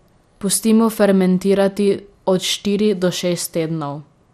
Pustimo fermentirati od štiri do šest tednov.